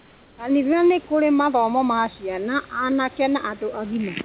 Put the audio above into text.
Kanithainĩ nĩkũrĩ mathomo ma ciana, anake na andũ agima